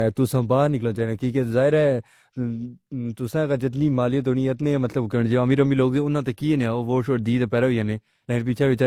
تسا باہر نکل آجائے نا کیں کے ظاہر ہے تو سا جتلی مالیات اتنی مطلب امیرومی لوگوں نے انہیں ووٹ دیئے پہرو ہی ہیں نہیں پیچھا پیچھا